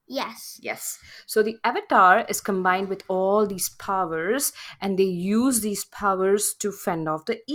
Yes. Yes. So the avatar is combined with all these powers, and they use these powers to fend off the